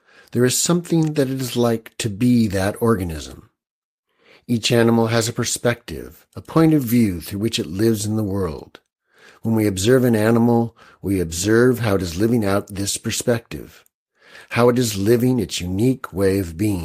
there is something that it is like to be that organism. Each animal has a perspective, a point of view through which it lives in the world. When we observe an animal, we observe how it is living out this perspective, how it is living its unique way of being.